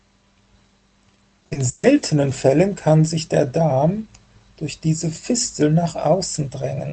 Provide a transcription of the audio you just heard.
In seltenen Fällen kann sich der Darm durch diese Fistel nach außen drängen.